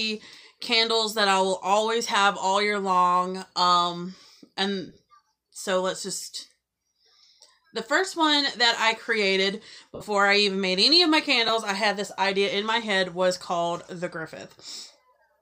candles that I will always have all year long. Um and so let's just the first one that I created before I even made any of my candles, I had this idea in my head, was called the Griffith,